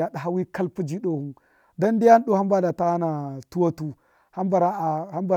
daha wṫ kalpṫ di douhu, dan ndyam doo hanbana da ta ghana tumatu, hamba